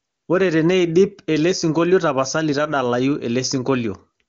ore teneidip elesingolio tapasali tadalayu elesingolio